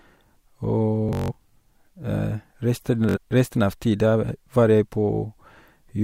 Og resten resten av tida ve var jeg på